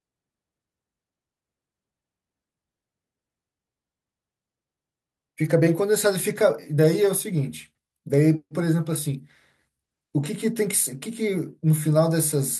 fica bem condensado, fica daí é o seguinte, daí, por exemplo, assim, o que que tem que ser- o que que no final dessas